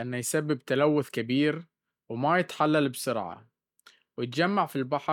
يسبب تلوث كبير وما يتحلل بسرعة، ويتجمع في البحر